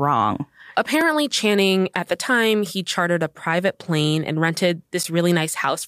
wrong. Apparently, Channing, at the time, he chartered a private plane and rented this really nice house